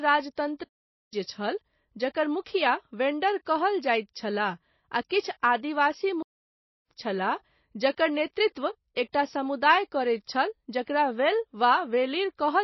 राजतन्त्रीय राज्य छल, जकर मुखिया वेन्डर कहल जाइत छलाह, आ किछु आदिवासी छलाह जकर नेतृत्व एकटा समुदाय करैत छल जकरा वेल वा वेलिर कहल